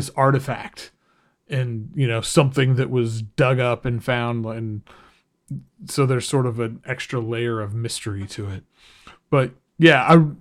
artifact and you know something that was dug up and found and so there's sort of an extra layer of mystery to it. But yeah, I